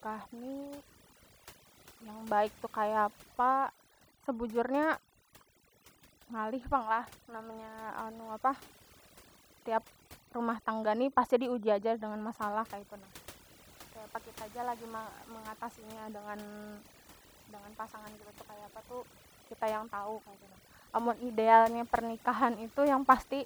ni yang baik tu kaya apa, sebujurnya ngalih pang lah namanya anu apah tiap rumah tangga ni pasti di uji aja lawan masalah kaitu nah, kaya apa kita ja lagi me- mengatasi nya dengan- dengan pasangan kita tu kaya apa tu kita yang tau kaitu nah amun idealnya pernikahan itu yang pasti